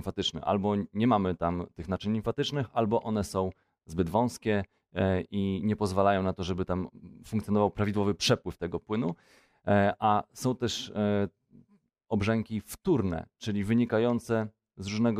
limfatyczny, albo nie mamy tam tych naczyń limfatycznych, albo one są zbyt wąskie e, i nie pozwalają na to, żeby tam funkcjonował prawidłowy przepływ tego płynu. E, a są też e, obrzęki wtórne, czyli wynikające z różnego